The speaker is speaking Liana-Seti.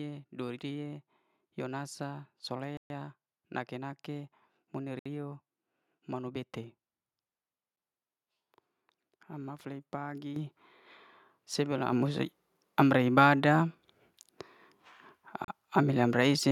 do tie yo. nasa. soleha, nake nake, muni'rio, manu'bete ama fle pagi se bela sei am bre ibada am bre'se